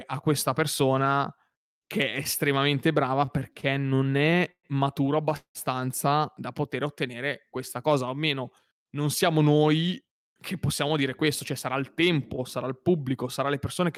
a questa persona che è estremamente brava perché non è maturo abbastanza da poter ottenere questa cosa, o almeno non siamo noi che possiamo dire questo, cioè sarà il tempo, sarà il pubblico, sarà le persone che